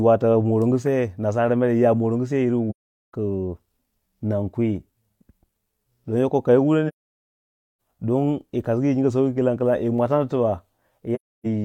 watanga yi morongu se nasara mere, iya morongu seyir wu ku nang kwi don yoko kai wunone don yi kasugu yi nyiga sauki yi matwani tibak yi